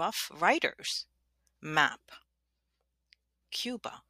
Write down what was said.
Rough Riders map. Cuba.